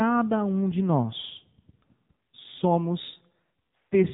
Cada um de nós somos